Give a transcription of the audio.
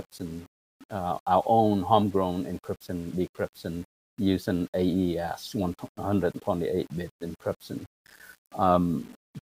decryption, uh, our own homegrown encryption decryption using AES 128-bit encryption. Um,